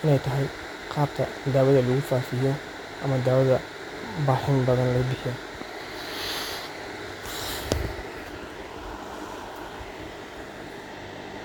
inay tahay qaabka dawada lagu faafiyo ama daawada baaxin badaan loo bihiyo.